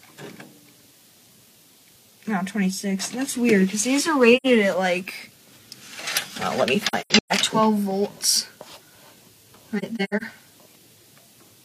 Now 26. That's weird, because these are rated at like well, uh, let me find, yeah, 12 volts right there.